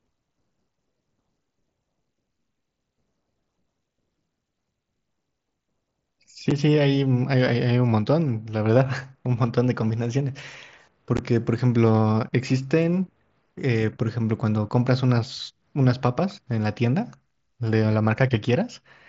Sí, sí, hay, hay, hay hay un montón, la verdad, un montón de combinaciones. Porque, por ejemplo, existen, eh, por ejemplo, cuando compras unas, unas papas en la tienda, de la marca que quieras,